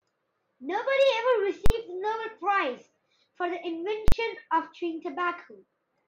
Nobody ever received the Nobel prize for the invention of chewing tobacco.